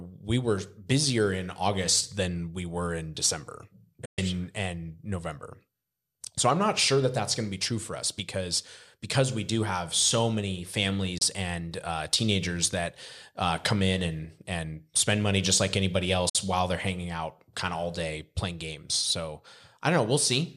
we were busier in August than we were in December and and November. So I'm not sure that that's going to be true for us because because we do have so many families and uh, teenagers that uh, come in and and spend money just like anybody else while they're hanging out kind of all day playing games. So I don't know. We'll see